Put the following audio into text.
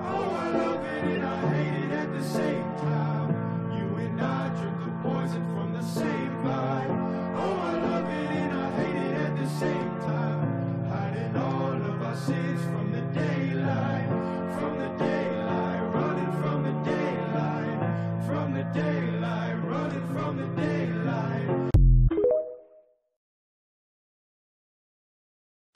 same time, You and I drink the poison from the same vine. Oh, I love it and I hate it at the same time. Hiding all of our sins from the daylight, from the daylight, running from the daylight, from the daylight, running from the daylight.